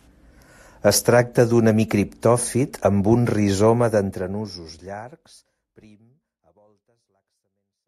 Es tracta d'un hemicriptòfit amb un rizoma d'entrenusos llargs, prim, a voltes laxament